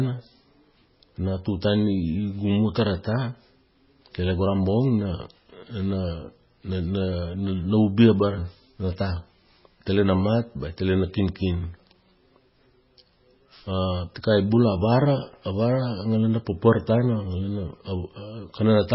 Na tutana i, i gumu tara, tele go ra mong na, na, na, na, na, na ubia bara ra ta. Tele na mat ba i tele na kinkin. Tikai bula a vara. A vara a ngalana papar tana, ngalana kana na